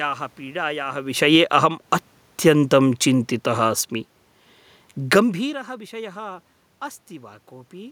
पीडायाः विषये अहम् अत्यन्तं चिन्तितः अस्मि। गम्भीरः विषयः अस्ति वा कोपि ?